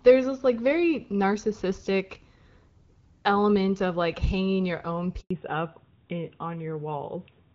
There's this like very narcissistic element of like hanging your own piece up in, on your walls.